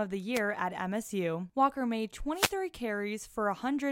of the year at MSU. Walker made 23 carries for